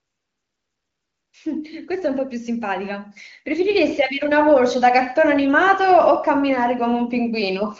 Questa è un po' più simpatica. Preferiresti avere una voce da cartone animato o camminare come un pinguino?